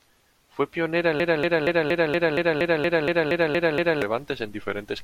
Fue pionera en relevantes en diferentes